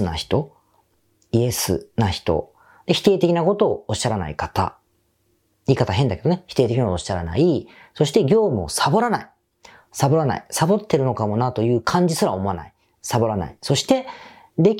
な人、イエスな人、で、否定的なことをおっしゃらない方。言い方変だけどね。否定的なことをおっしゃらない。そして業務をサボらない。サボらない。サボってるのかもなという感じすら思わない。サボらない。そして、で